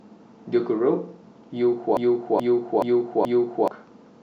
Duku Road Yew Hua Walk